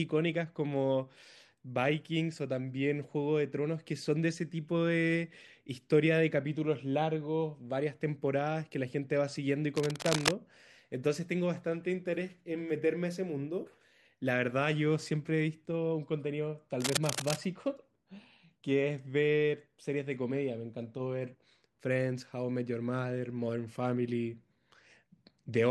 icónicas como Vikings o también Juego de Tronos, que son de ese tipo de historia de capítulos largos, varias temporadas que la gente va siguiendo y comentando. Entonces tengo bastante interés en meterme a ese mundo. La verdad, yo siempre he visto un contenido tal vez más básico, que es ver series de comedia. Me encantó ver Friends, How I Met Your Mother, Modern Family. The